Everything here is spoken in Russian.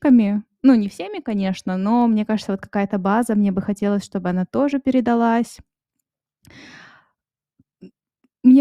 Ну, не всеми, конечно, но мне кажется, вот какая-то база, мне бы хотелось, чтобы она тоже передалась. Мне